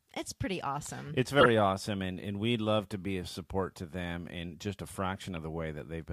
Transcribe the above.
it's pretty awesome. It's very awesome, and, and we'd love to be a support to them in just a fraction of the way that they've